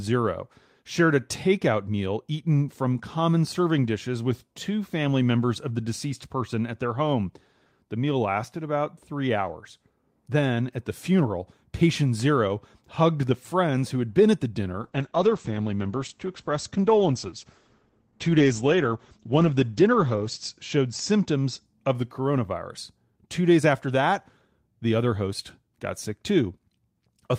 zero, shared a takeout meal eaten from common serving dishes with two family members of the deceased person at their home. The meal lasted about three hours. Then, at the funeral, patient zero hugged the friends who had been at the dinner and other family members to express condolences. Two days later, one of the dinner hosts showed symptoms of the coronavirus. Two days after that, the other host got sick too. A